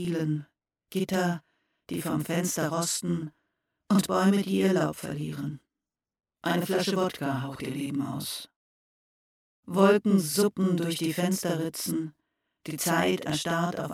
spielen, Gitter, die vom Fenster rosten, und Bäume, die ihr Laub verlieren. Eine Flasche Wodka haucht ihr Leben aus. Wolken suppen durch die Fensterritzen, die Zeit erstarrt auf